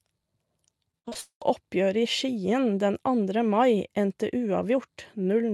Også oppgjøret i Skien den 2. mai endte uavgjort,